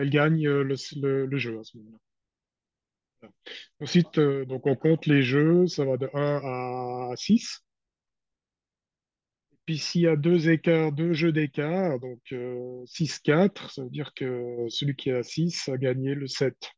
elle gagne euh, le, le- le jeu à ce moment-là. Voilà. Ensuite, euh, donc on compte les jeux, ça va de un à 6. Puis s'il y a deux écarts, deux jeux d'écart, donc euh, six quatre, ça veut dire que celui qui est à 6 a gagné le 7.